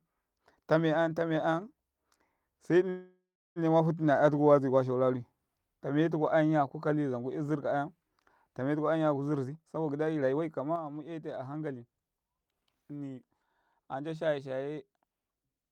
tame a yam tame a yam se nnine ma futtina yatuku wazama krimtai. Tematukuciyam ya zam kuzurka a yam tuku zarsi saboka gidai rayuwai kama mu 'yaite a hankali nni anca shaye-shaye.